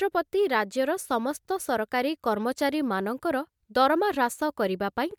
ରାଷ୍ଟ୍ରପତି ରାଜ୍ୟର ସମସ୍ତ ସରକାରୀ କର୍ମଚାରୀମାନଙ୍କର ଦରମା ହ୍ରାସ କରିବା ପାଇଁ